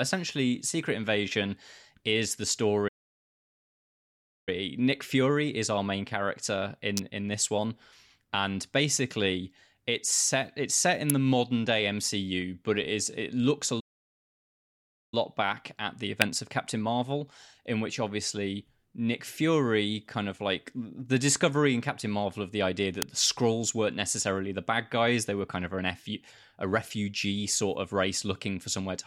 essentially, Secret Invasion is the story. Nick Fury is our main character in in this one, and basically it's set it's set in the modern day MCU, but it is it looks a lot back at the events of Captain Marvel, in which obviously Nick Fury kind of like the discovery in Captain Marvel of the idea that the Skrulls weren't necessarily the bad guys; they were kind of an F- a refugee sort of race looking for somewhere to